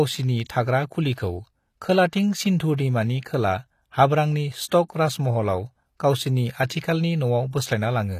गावसिनि थाग्रा खुलिखौ खोलाथिं सिन्धु दैमानि खोला हाब्रांनि स्टक राजमहलाव गावसिनि आथिखालनि नआव बोस्लायना लाङो।